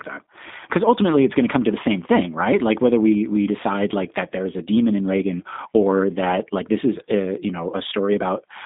that. Because ultimately it's going to come to the same thing, right? Like whether we, we decide like that there's a demon in Reagan or that like this is, a, you know, a story about,